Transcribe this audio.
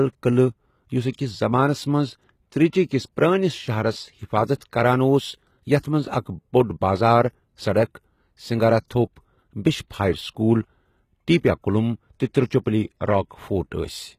قلعہٕ یُس أکِس زمانَس منٛز تر٘یچی کِس پرٲنِس شہرس حفاظت كران اوس یتھ منز اكھ بو٘ڈ بازار سڈك ، Singarathope, Bishop Heber School, Teppakulam, تہٕ تِر٘وُچیرپلی راک فورٹ ٲسۍ۔